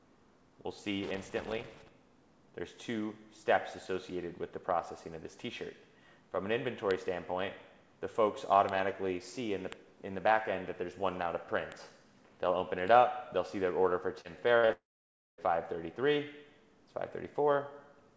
we'll see instantly there's two steps associated with the processing of this t-shirt. From an inventory standpoint, the folks automatically see in the, in the back end that there's one now to print. They'll open it up, they'll see their order for Tim Ferriss 533, it's 534,